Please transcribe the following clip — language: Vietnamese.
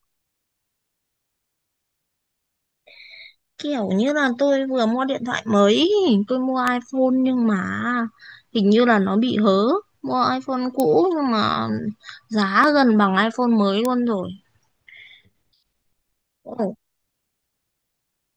Kiểu như là tôi vừa mua điện thoại mới, tôi mua iPhone nhưng mà hình như là nó bị hớ. Mua iPhone cũ nhưng mà giá gần bằng iPhone mới luôn rồi. Ồ,